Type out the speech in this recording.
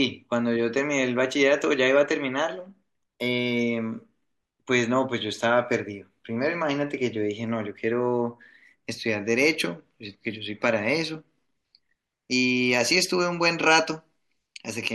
sí, cuando yo terminé el bachillerato, ya iba a terminarlo, eh, pues no, pues yo estaba perdido. Primero imagínate que yo dije, no, yo quiero estudiar derecho, pues, que yo soy para eso. Y así estuve un buen rato, hasta que